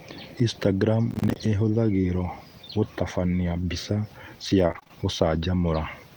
Instagram nĩ ĩhũthagĩrũo gũtabania mbica cia gũcanjamũra.